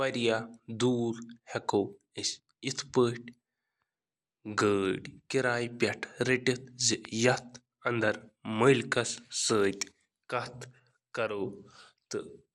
ملکن ہنٛز عمر چِھ کم کھوتہٕ کم کار کرایہٕ پیٹھ، تہٕ ییلہٕ زن کنہہ ملکن